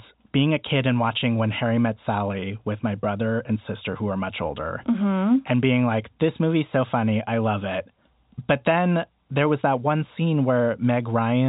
being a kid and watching When Harry Met Sally with my brother and sister who are much older mm-hmm. and being like, this movie's so funny. I love it. But then there was that one scene where Meg Ryan